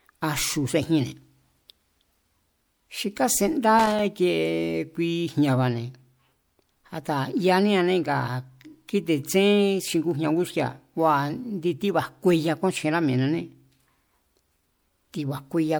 axu̱ sejinne̱, xi kásendá kiee kui jña̱ba̱ne̱, a̱ta yaníanee̱ ngaa kíte̱ tsén xi ngujña̱ nguski̱a̱ ngua̱ indi tíba̱ jkueya kúáchjenrá mi̱e̱nané, ti̱ba̱ jkuya